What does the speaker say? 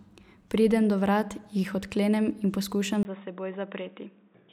Pridem do vrat, jih odklenem in poskušam za seboj zapreti.